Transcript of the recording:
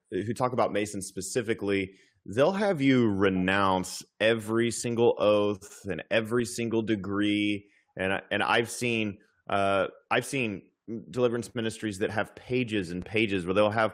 who talk about Mason specifically, they'll have you renounce every single oath and every single degree. And, and I've seen, uh, I've seen deliverance ministries that have pages and pages where they'll have